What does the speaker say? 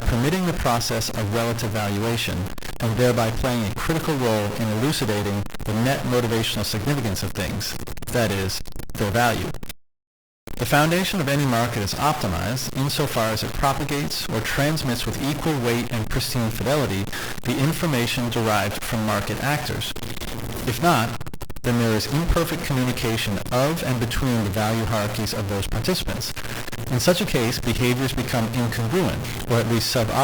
permitting the process of relative valuation and thereby playing a critical role in elucidating the net motivational significance of things, that is, their value. The foundation of any market is optimized insofar as it propagates or transmits with equal weight and pristine fidelity the information derived from market actors. If not, then there is imperfect communication of and between the value hierarchies of those participants. In such a case, behaviors become incongruent, or at least